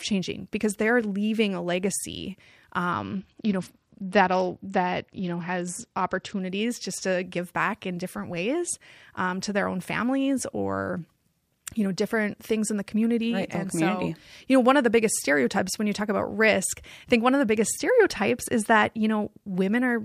changing because they're leaving a legacy um, you know, that'll that you know has opportunities just to give back in different ways um, to their own families or you know different things in the community right, and community. so you know one of the biggest stereotypes when you talk about risk i think one of the biggest stereotypes is that you know women are